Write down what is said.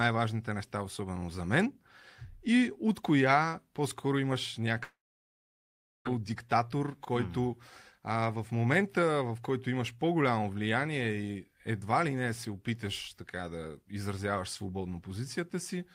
най-важните неща, особено за мен. И от коя по-скоро имаш някакъв зъл диктатор, който а, в момента, в който имаш по-голямо влияние и едва ли не се опиташ така да изразяваш свободно позицията си,